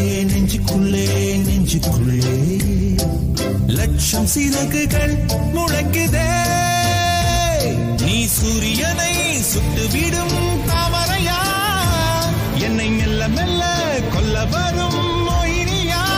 நெஞ்சுக்குள்ளே நெஞ்சுக்குள்ளே லட்சம் சிறகுகள் முழக்குதே நீ சூரியனை சுட்டுவிடும் தாமரையா என்னை மெல்ல மெல்ல கொல்ல வரும்